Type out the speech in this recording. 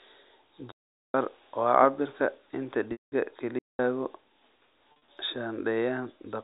waa cabbirka inta dhiiga kelyahaagu shaandheeyaan